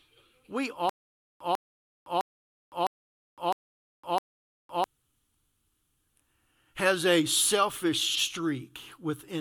We all, has a selfish streak within